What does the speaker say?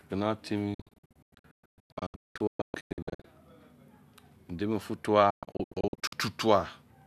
Egina temi, maggi tua okine be endeme fu tua otutu tua